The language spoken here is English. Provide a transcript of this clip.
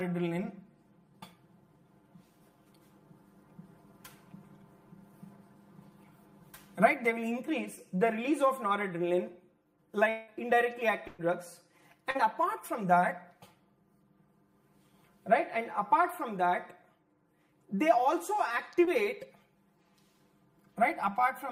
noradrenaline right they will increase the release of noradrenaline like indirectly acting drugs and apart from that right and apart from that they also activate right apart from